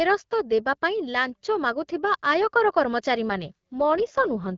ଫେରସ୍ତ ଦେବା ପାଇଁ ଲାଞ୍ଚ ମାଗୁଥିବା ଆୟକର କର୍ମଚାରୀମାନେ ମଣିଷ ନୁହନ୍ତି।